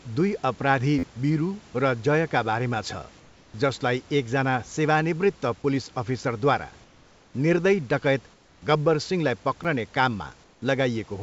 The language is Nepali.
दुई अपराधी वीरू र जयका बारेमा छ, जसलाई एकजना सेवानिवृत्त पुलिस अफिसरद्वारा निर्दयी डकैत गब्बर सिंहलाई पक्रने काममा लगाइएको